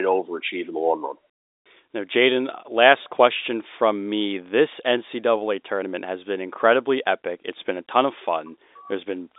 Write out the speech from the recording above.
to overachieve in the long run. Now, Jaden, last question from me. This NCAA tournament has been incredibly epic. It's been a ton of fun. There's been